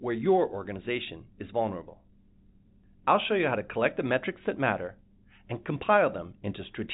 where your organization is vulnerable. I'll show you how to collect the metrics that matter and compile them into